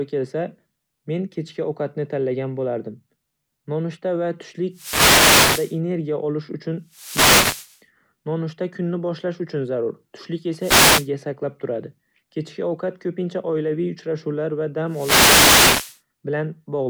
kelsa, men kechki ovqatni tanlagan bo'lardim. Nonushta va tushlik kun davomida energiya olish uchun muhim. Nonushta kunni boshlash uchun zarur, tushlik esa energiyani saqlab turadi Kechki ovqat ko'pincha oilaviy uchrashuvlar va dam olish vaqti bilan